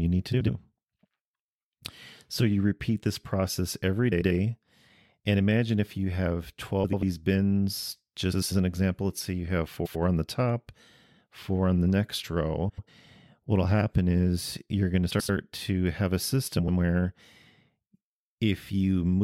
you need to do. So you repeat this process every day. And imagine if you have 12 of these bins, just as an example, let's say you have four on the top, four on the next row. What'll happen is you're going to start to have a system where if you